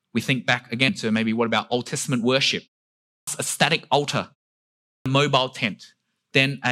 We think back again to maybe what about Old Testament worship? once a static altar, mobile tent, then